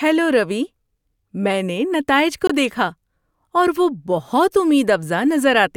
hello Ravi, میں نے نتائج کو دیکھا اور وہ بہت امید افزا نظر آتے